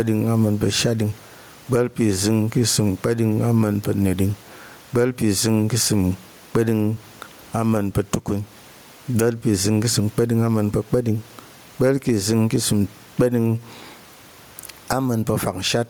kpa̱ɗing ama̱n pa̱ shatɗing, igba̱l pi zəng ki isəm kpa̱ɗing ama̱n pa̱ neɗing, igba̱l pi zəng ki isəm kpa̱ɗing ama̱n pa̱ tukun, igba̱l pi zəng ki isəm kpa̱ɗing ama̱n pa̱ kpa̱ɗing, igba̱l pi zəng ki isəm kpa̱ɗing ama̱n pa̱ fangshat,